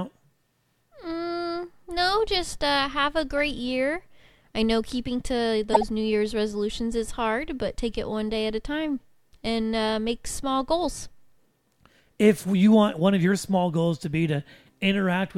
Mm, no, just uh, have a great year. I know keeping to those New Year's resolutions is hard, but take it one day at a time and uh, make small goals. If you want one of your small goals to be to interact